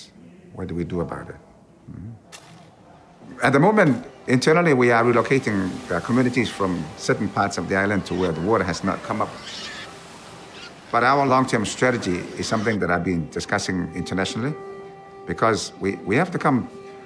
what do we do about it? Mm-hmm. At the moment, internally, we are relocating uh, communities from certain parts of the island to where the water has not come up. But our long term strategy is something that I've been discussing internationally because we, we have to come